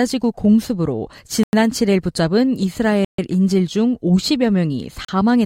가자지구 공습으로 지난 7일 붙잡은 이스라엘 인질 중 50여 명이 사망했다고